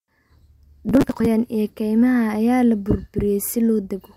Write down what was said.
Dhulka qoyan iyo kaymaha ayaa la burburiyay si loo dagoo.